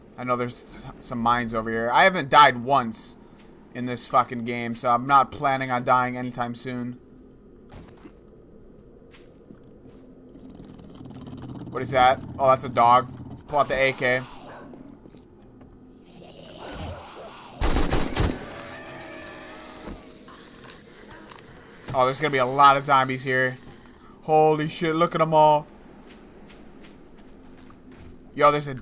I know there's some mines over here. I haven't died once in this fucking game, so I'm not planning on dying anytime soon. What is that? Oh, that's a dog. Pull out the AK. Oh, there's gonna be a lot of zombies here. Holy shit, look at them all. Yo, there's a